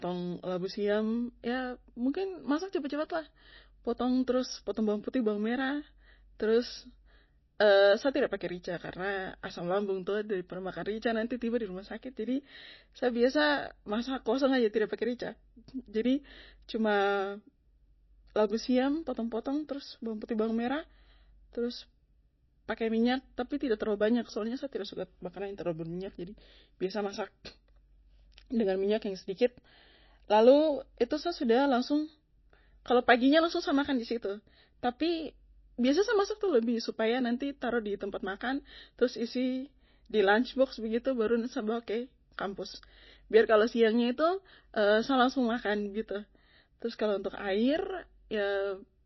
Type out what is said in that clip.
potong labu siam yah mungkin masak cepat cepatlah potong trus potong bawang putih bawang merah trus sa tidak pake rica karna asam lambung toh jadi tra makan rica darpada tiba tiba di rumah sakit jadi sa biasa masak langsung saja tidak pake rica jadi cuma labu siam potong potong trus bawang putih bawang merah trus pake minyak tapi tidak terlalu banyak soalnya sa tidak suka makanan terlalu baminyak jadi biasa sa masak dengan minyak yang sedikit lalu itu sa sudah langsung kalo paginya itu sa langsung makan disitu tapi biasa tuh sa masak lebih supaya nanti taroh di tempat makan trus isi di lunch box begitu baru nanti sa bawa ke kampus biar kalo siangnya itu sa langsung makan begitu trus kalo untuk air yah